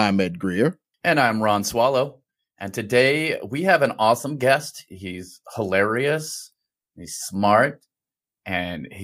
I'm Ed Greer. And I'm Ron Swallow. And today we have an awesome guest. He's hilarious, he's smart, and he